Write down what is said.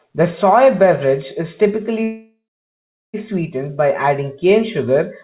The soy beverage is typically sweetened by adding cane sugar